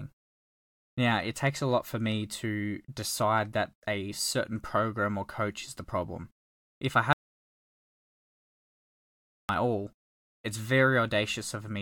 Now, it takes a lot for me to decide that a certain program or coach is the problem. If I haven't my all, it's very audacious of me